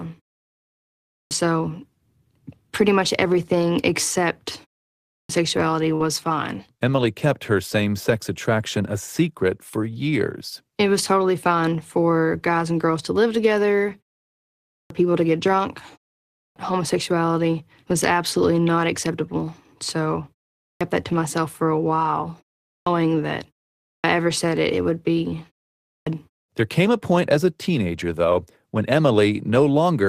so, pretty much everything except homosexuality was fine. Emily kept her same sex attraction a secret for years. It was totally fine for guys and girls to live together, for people to get drunk, but homosexuality was absolutely not acceptable. So kept that to myself for a while, knowing that I ever said it, it would be bad. There came a point as a teenager, though, when Emily no longer